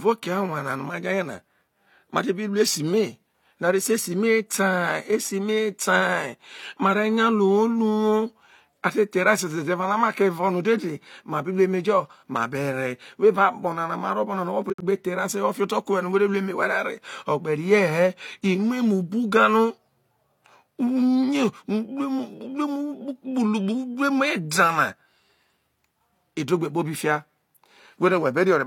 oke awa na nọ evuo oke awa na nọ me jọ na ma te bi lu esime nọ ave se esime ta esimeta esimata mare ya luo owho owho ave the erase ze eva na make vono dede ma bi lu eme jọ ma be re evao akpo na nọ maro obo na owho ọ vo re gbe the erase ze wo fro oto ko owho ho no were lu ime were re orie. he emuemu buga no uye ukpukpu la kpu u. eda na eda egbe kpobi fia whero no whe be re ore